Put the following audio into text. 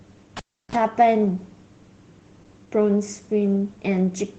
Uthapam Bratwurst and